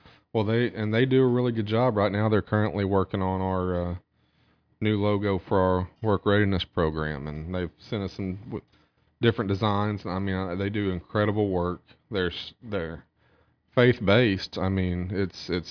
Well, they and they do a really good job right now. They're currently working on our uh, new logo for our work readiness program, and they've sent us some w- different designs. I mean, they do incredible work. They're they're faith based. I mean, it's it's